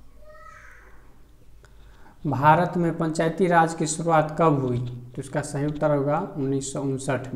भारत में पंचायती राज की शुरुआत कब हुई तो इसका सही उत्तर होगा उन्नीस